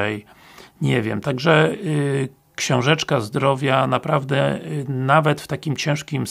nie wiem. Także książeczka zdrowia naprawdę nawet w takim ciężkim